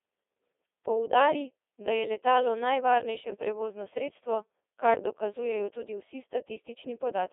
Poudari, da je letalo najvarnejše prevozno sredstvo, kar dokazujejo tudi vsi statistični podatki.